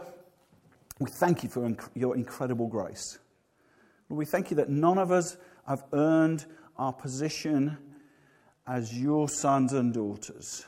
we thank you for inc- your incredible grace. Lord, we thank you that none of us have earned our position as your sons and daughters.